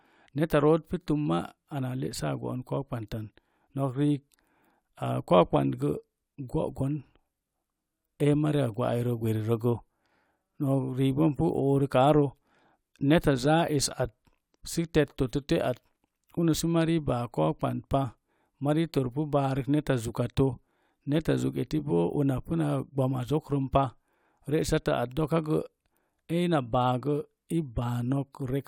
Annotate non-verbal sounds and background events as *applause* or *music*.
Pu tumma ana le'sa go'on kou ɓautan nok riik *hesitation* kou ɓantgə go'gon emariya gwa'ai gwerirəgə nok riig ipu orukarə netaza esat sə tet totə te'at uno sə mari baa kou ɓant pa mari torpu barək neta zukatto, una puna ɓoma zokrəmpa re'sataat doka gə ina baa gə i baa nok neka